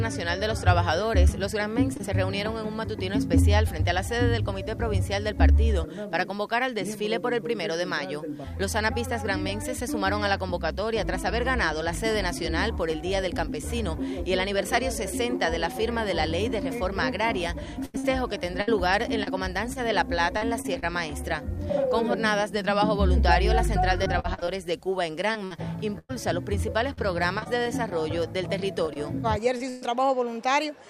Internacional de los Trabajadores, los granmenses se reunieron en un matutino especial frente a la sede del Comité Provincial del Partido para convocar al desfile por el primero de mayo. Los anapistas granmenses se sumaron a la convocatoria tras haber ganado la sede nacional por el Día del Campesino y el aniversario 60 de la firma de la Ley de Reforma Agraria, festejo que tendrá lugar en la Comandancia de La Plata en la Sierra Maestra. Con jornadas de trabajo voluntario, la Central de Trabajadores de Cuba en Granma impulsa los principales programas de desarrollo del territorio Ayer se hizo un trabajo voluntario